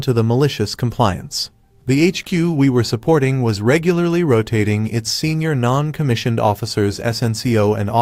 to the malicious compliance. The HQ we were supporting was regularly rotating its senior non-commissioned officers SNCO and